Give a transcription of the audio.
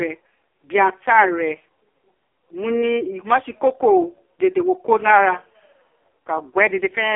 re be ataan re muni oma se koko dede wo wo ko ni ara wo ka gue de fene fene